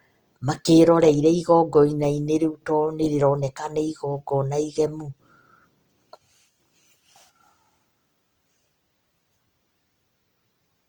makĩroreire igongona-inĩ rĩũ tondũ nĩ rĩroneka nĩ igongona igemũ. Pause.